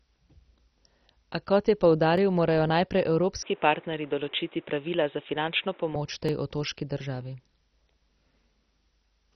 A, kot je poudaril, morajo najprej evropski partnerji določiti pravila za finančno pomoč tej otoški državi.